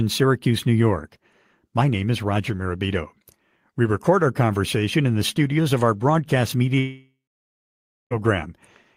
in Syracuse, New York. My name is Roger Mirabito. We record our conversation in the studios of our Broadcast Media program